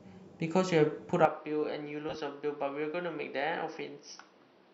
because you have put up bail and you lose your bail but we are going to make that an offence